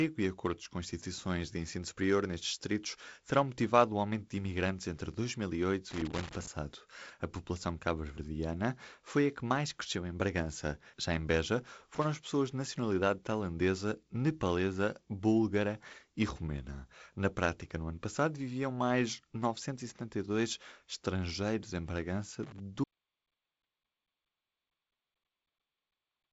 e acordos com instituições de ensino superior nestes distritos terão motivado o aumento de imigrantes entre 2008 e o ano passado. A população cabo-verdiana foi a que mais cresceu em Bragança. Já em Beja, foram as pessoas de nacionalidade tailandesa, nepalesa, búlgara e romena. Na prática, no ano passado, viviam mais 972 estrangeiros em Bragança do